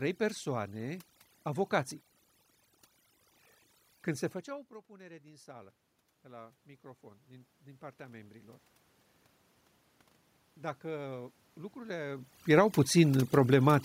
trei persoane, avocații. Când se făcea o propunere din sală, de la microfon, din, din partea membrilor, dacă lucrurile erau puțin problematice